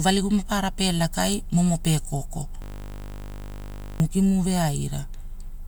valigu mapara pe lakai, momo pekoko. kimu veaira,